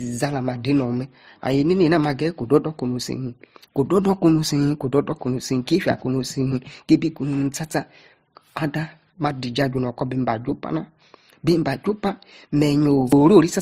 alah ma ade no mer, enene-na ma, geyi odor-dor kunsi, ko odor dor kuma-si kie-yefia kebi kumu sta-sta ada ma diji, aju nor, kor bim ba jupa nah, bim ba jupa, meryi oh oro-ri sta-sta